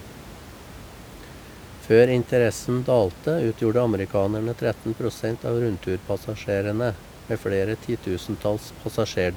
Før interessen dalte, utgjorde amerikanerne 13 prosent av rundturpassasjerene, med flere titusentalls passasjerdøgn.